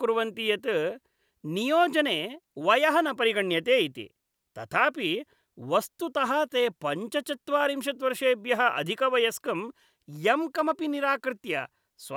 कुर्वन्ति यत् नियोजने वयः न परिगण्यते इति, तथापि वस्तुतः ते पञ्चचत्वारिंशत् वर्षेभ्यः अधिकवयस्कं यं कमपि निराकृत्य